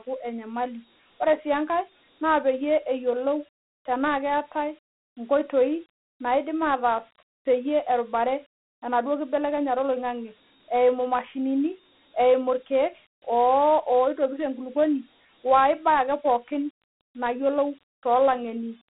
enyamali.